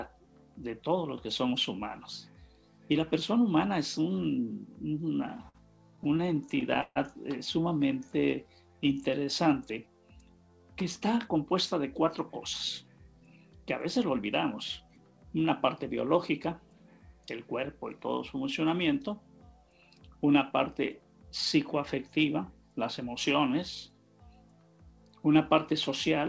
de todos los que somos humanos. Y la persona humana es una, una, entidad eh, sumamente interesante que está compuesta de cuatro cosas que a veces lo olvidamos, una parte biológica, el cuerpo y todo su funcionamiento, una parte psicoafectiva, las emociones, una parte social,